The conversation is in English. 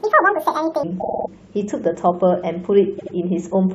before Wong could say anything he took the topper and put it in his own